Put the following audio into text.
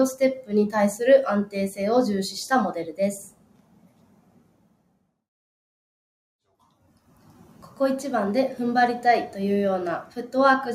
ステップに対する安定性を重視したモデルですここ一番で踏ん張りたいというようなフットワーク